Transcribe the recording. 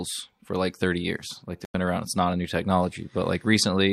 tools for like 30 years. Like they've been around. It's not a new technology, but like recently,